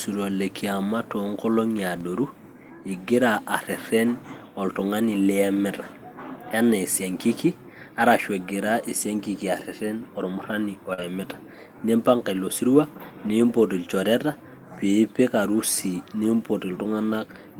osirua le kiama toonkolong'i adoru igira arrerren oltung'ani liemita enaa esiankiki arashu egira esiankiki arrerren ormurrani oemita, nimpanga ilo sirua, niimpot ilchoreta piipik arusi niimpot iltung'anak